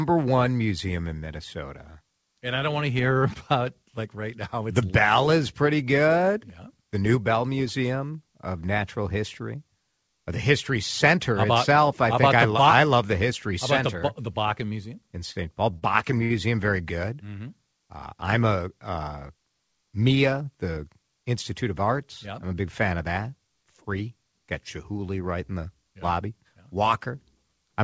one museum in Minnesota. And I don't want to hear about like right now. the Bell is pretty good. Yeah. The new Bell Museum of Natural History, the History Center about, itself. I think I, lo- ba- I love the History Center. The, the Bakken Museum in St. Paul. Bakken Museum, very good. Mm-hmm. Uh, I'm a uh, MIA, the Institute of Arts. Yep. I'm a big fan of that. Free. Got Chihuly right in the yep. lobby. Yep. Walker.